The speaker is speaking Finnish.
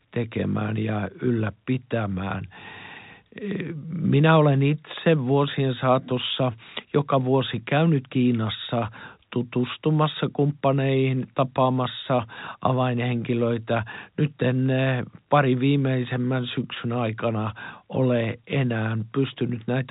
tekemään ja ylläpitämään. Minä olen itse vuosien saatossa joka vuosi käynyt Kiinassa tutustumassa kumppaneihin, tapaamassa avainhenkilöitä. Nyt en eh, pari viimeisemmän syksyn aikana ole enää pystynyt näitä